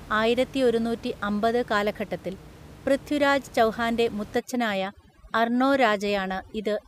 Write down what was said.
ആയിരത്തി ഒരുന്നൂറ്റി അമ്പത് കാലഘട്ടത്തിൽ പൃഥ്വിരാജ് ചൗഹാൻ്റെ മുത്തച്ഛനായ അർണോ രാജയാണ് ഇത്